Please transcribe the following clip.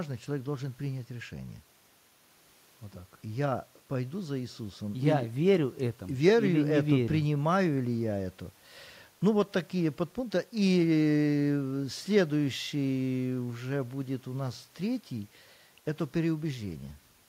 важный, человек должен принять решение. Вот так. Я пойду за Иисусом. Я или, верю этому. Верю это, верю. принимаю ли я это. Ну, вот такие подпункты. И э, следующий уже будет у нас третий. Это переубеждение.